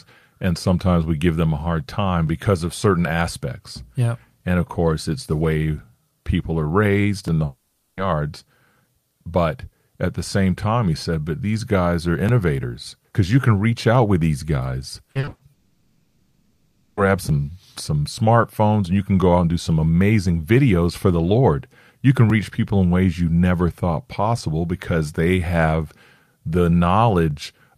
And sometimes we give them a hard time because of certain aspects. Yeah. And of course, it's the way people are raised and the yards. But at the same time, he said, but these guys are innovators because you can reach out with these guys. Yeah grab some some smartphones, and you can go out and do some amazing videos for the Lord. You can reach people in ways you never thought possible because they have the knowledge